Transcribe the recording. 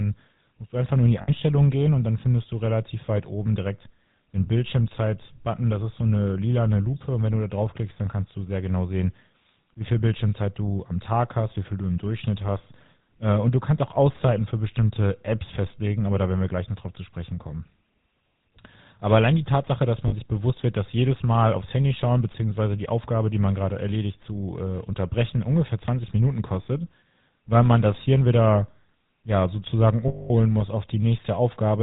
dann musst du einfach nur in die Einstellungen gehen und dann findest du relativ weit oben direkt den Bildschirmzeit-Button. Das ist so eine lilane Lupe und wenn du da draufklickst, dann kannst du sehr genau sehen, wie viel Bildschirmzeit du am Tag hast, wie viel du im Durchschnitt hast. Äh, und du kannst auch Auszeiten für bestimmte Apps festlegen, aber da werden wir gleich noch drauf zu sprechen kommen. Aber allein die Tatsache, dass man sich bewusst wird, dass jedes Mal aufs Handy schauen, beziehungsweise die Aufgabe, die man gerade erledigt, zu äh, unterbrechen, ungefähr 20 Minuten kostet, weil man das Hirn wieder ja, sozusagen umpolen muss auf die nächste Aufgabe,